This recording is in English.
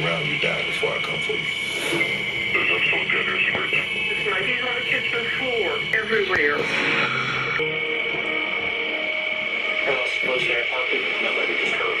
around you die before I come for you. This is so dead, It's my She's on the kitchen floor, everywhere. Well, I suppose they're